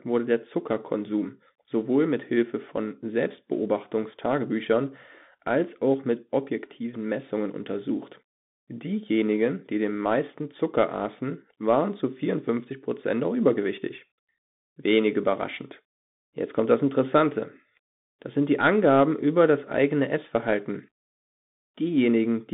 wurde der Zuckerkonsum sowohl mit Hilfe von Selbstbeobachtungstagebüchern als auch mit objektiven Messungen untersucht. Diejenigen, die den meisten Zucker aßen, waren zu 54% auch übergewichtig. Wenig überraschend. Jetzt kommt das Interessante. Das sind die Angaben über das eigene Essverhalten. Diejenigen,